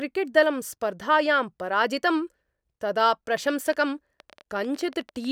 क्रिकेट्दलम् स्पर्धायां पराजितं तदा प्रशंसकं कञ्चित् टी